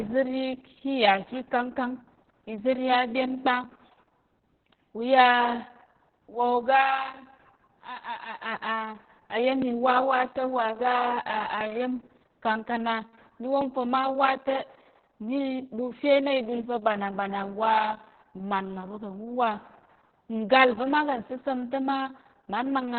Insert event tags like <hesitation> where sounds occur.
iziryi kiya ki kangkang iziryi aɓyenkpa uya woga <hesitation> ayem iwawa ta̱ waga ayem kangkana miwong pa̱ mawa te mi ɓufe na iɗul pa ɓanam-ɓanam wa mman maɓu ka̱n wuwa ngalva̱ maka̱n səsem ta̱ma manang